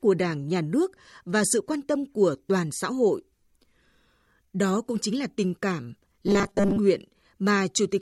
của Đảng, Nhà nước và sự quan tâm của toàn xã hội. Đó cũng chính là tình cảm, là tâm nguyện mà Chủ tịch